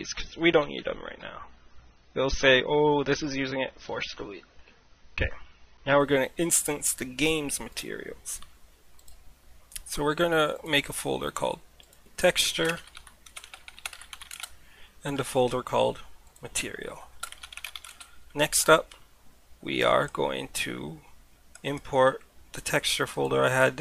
because we don't need them right now. They'll say, oh, this is using it, force delete. Okay, now we're going to instance the game's materials. So we're going to make a folder called texture and a folder called material. Next up, we are going to import the texture folder I had